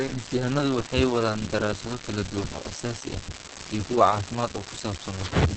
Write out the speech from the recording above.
Saynis yahanadu waxa ay wadaan daraasado kala duwan oo aasaasi ah iyo kuwo caafimaad oo ku saabsan